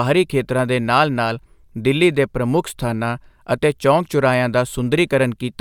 ਬਾਹਰੀ ਖੇਤਰਾਂ ਦੇ ਨਾਲ ਨਾਲ ਦਿੱਲੀ ਦੇ ਪ੍ਰਮੁੱਖ ਸਥਾਨਾਂ ਅਤੇ ਚੌਕ ਚੌਰਾਹਿਆਂ ਦਾ ਸੁੰਦਰੀਕਰਨ ਕੀਤਾ